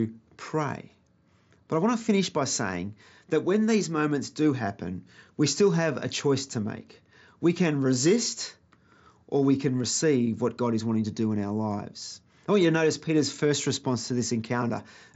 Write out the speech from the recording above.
pray. But I want to finish by saying that when these moments do happen, we still have a choice to make. We can resist or we can receive what God is wanting to do in our lives. I want you to notice Peter's first response to this encounter